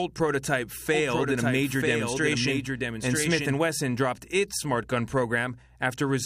prototype failed in a major demonstration, and Smith & Wesson dropped its smart gun program after